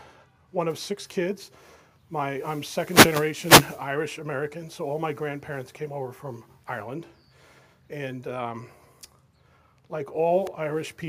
one of six kids. My, I'm second generation Irish American, so all my grandparents came over from Ireland. And um, like all Irish